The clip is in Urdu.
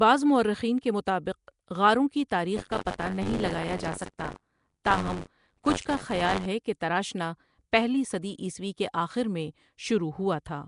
بعض مورخین کے مطابق غاروں کی تاریخ کا پتہ نہیں لگایا جا سکتا تاہم کچھ کا خیال ہے کہ تراشنا پہلی صدی عیسوی کے آخر میں شروع ہوا تھا۔